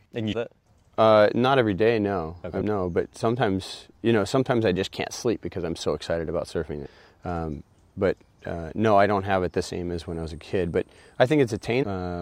And you that. Uh, not every day, no. Okay. no, but sometimes, you know, sometimes I just can't sleep because I'm so excited about surfing the Um, but uh, no, I don't have it the same as when I was a kid. But I think it's attainable. Um,